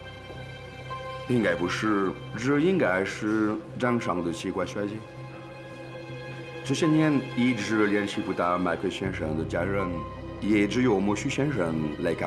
应该不是，这应该是脏上的器官衰竭。这些年一直联系不到麦克先生的家人，也只有莫须先生来干